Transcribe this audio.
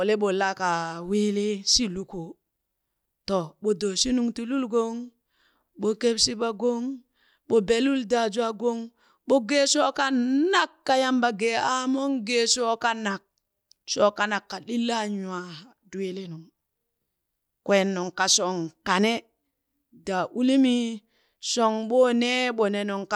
foleɓo laka wiili shi lukoo, to, ɓo doo shi nuŋ ti lul gong, ɓo keb shiɓa gong, ɓo be lul daajwaa gong ɓo geeshoo kanak ka Yamba gee aa mon geeshoo kanak, shoo kanak ka ɗillaan nywaa dwiilinung kween nungka shong kane daa ullimi, shong ɓon nee ɓo ne nung